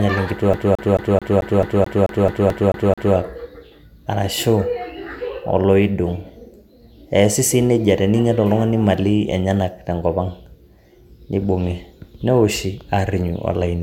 inkituak arashu oloidong'. Eesi sii neija teneinyal oltung'ani mali enyenak tenkop ang', nibung'i nioshi aarinyu olaini.